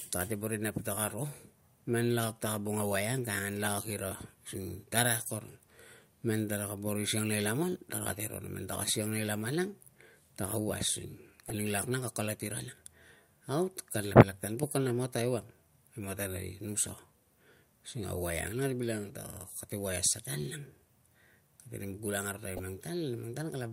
tarate boro inap ti taka ro, man lakak taka bung a waia ang ka angan lakak ira. Using tara akorong, man taraka boro i siang nei laman tarate ro na man taka siang nei laman ang taka was using nganing lak nang ka kalat ira nang out kanla palak tan pok kana mata ewang e matana i nusa, using a waia anga kate bilangang ta kate waia satan nang, kate nem gulang aromat tapai ti mang tan na mang tan kala